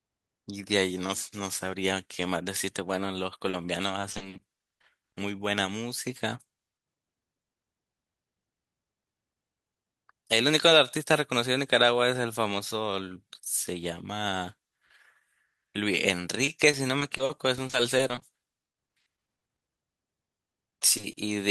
Y de ahí no, s- no sabría qué más decirte. Bueno, los colombianos hacen muy buena música. El único artista reconocido en Nicaragua es el famoso, Lu- se llama Luis Enrique, si no me equivoco, es un salsero. Sí, y de,